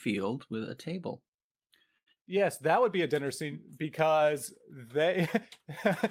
field with a table. Yes, that would be a dinner scene because they